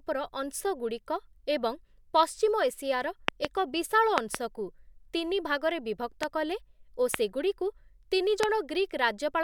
ଅଂଶଗୁଡ଼ିକ ଓ ପଶ୍ଚିମ ଏସିଆର ଏକ ବିଶାଳ ଅଂଶକୁ ତିନିଭାଗରେ ବିଭକ୍ତ କଲେ ଓ ସେଗୁଡ଼ିକୁ ତିନିଜଣ ଗ୍ରୀକ୍ ରାଜ୍ୟପାଳଙ୍କ